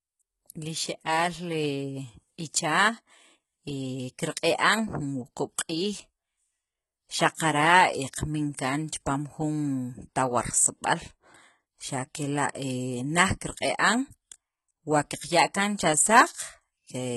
Li xe'al he ichaaj, he kirq'i'an jun wuquub' q'iij xaqara' he qamin kaan pi jun tawarsib'al xa' kela' he naj kirq'i'an, wa qaya' kaan cha saq, ke